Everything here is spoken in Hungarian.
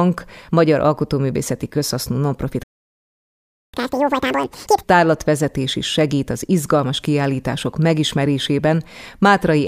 Mank Magyar Alkotóművészeti Közhasznú Nonprofit Kft. jó Két tárlatvezetés is segít az izgalmas kiállítások megismerésében. Mátrai